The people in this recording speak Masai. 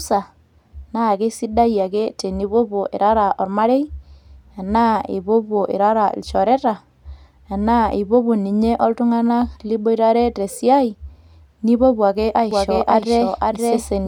orusa, naa kesidai ake tenipuopuo irara ormarei, enaa ipuopuo irara ilchoreta, enaa ipuopuo ninye oltung'anak liboitare tesiai, nipuopuo ake aishoo iseseni